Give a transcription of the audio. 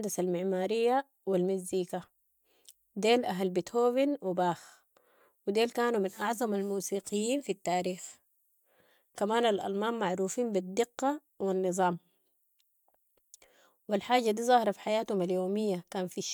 المعمارية والمزيكا ديل اهل بيتهوفن وباخ وديل كانوا من أعظم الموسيقيين في التاريخ، كمان الألمان معروفين بالدقة والنظام والحاجة دي ظاهرة في حياتهم اليومية كان في